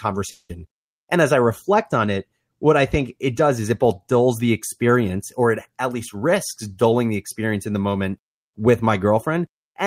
conversation. And as I reflect on it, what I think it does is it both dulls the experience, or it at least risks dulling the experience in the moment with my girlfriend.